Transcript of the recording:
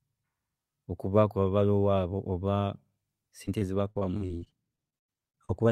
oku bakuba bari owaabo na sente ezi bakuba bamuhiire, hakuba